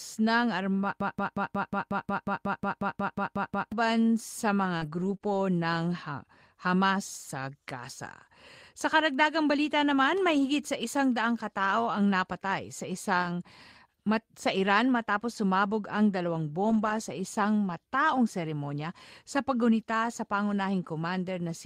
ng, arma- laban sa mga grupo ng ha- Hamas sa Gaza. Sa karagdagang balita naman, may higit sa isang daang katao ang napatay sa isang Mat- sa Iran matapos sumabog ang dalawang bomba sa isang mataong seremonya sa paggunita sa pangunahing commander na si